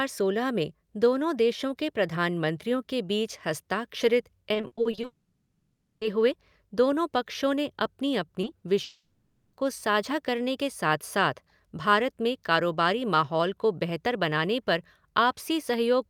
सोलह में दोनों देशों के प्रधानमंत्रियों के बीच हस्ताक्षरित एम ओ यू हुए दोनों पक्षों ने अपनी अपनी को साझा करने के साथ साथ भारत में कारोबारी माहौल को बेहतर बनाने पर आपसी सहयोग